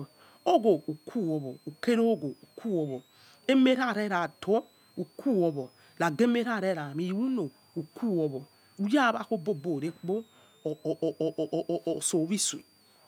ogho uquowa ukere ugho uduowo. Eme khonerato uquowo. emekhone me'ụlo uquowo usoko obobo nere kpo orsue